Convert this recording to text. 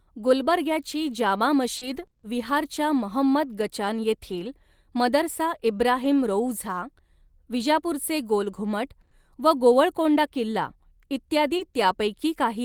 गुलबर्ग्याची जामा मशिद विहारच्या महमंद गचान येथील मदरसा इब्राहिम रौअझा विजापूरचे गोल घुमट व गोवळकोंडा किल्ला इत्यादी त्यापैकी काही